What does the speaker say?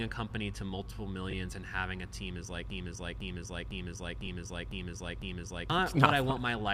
a company to multiple millions and having a team is like not it's what I want my life